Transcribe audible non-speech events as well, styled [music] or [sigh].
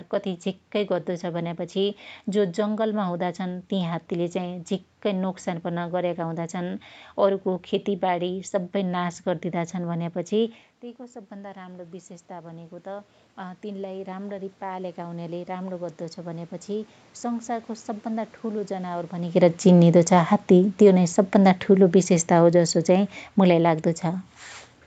कति झिक्कै गद्दो छ भन्यापछि जो जंगलमा हुदाछन ति हात्तीले चाही झीक्कै नोक्सान पन गर्याका हुदाछन् । अरुको खेतीबाणी सब्बै नास गर्दिदा छन भन्यापछि त्यइको सब भन्दा राणो बिशेषाता भनेको त [hesitation] तिनलाई राम्णी पाल्याका हुन्याले राम्णो गद्दो छ भन्यापछी संसारको सबभन्दा ठुलो जनावर भनिखेर चिनिदो छ हात्ती । त्यो नै सबैभन्दा ठुलो बिशेषाता हो जसो चाहि मुलाई लाग्दो छ ।